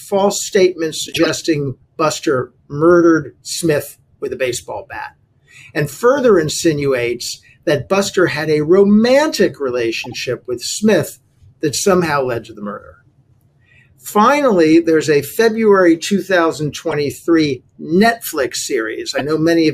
false statements suggesting Buster murdered Smith with a baseball bat, and further insinuates that Buster had a romantic relationship with Smith that somehow led to the murder. Finally, there's a February 2023 Netflix series. I know many of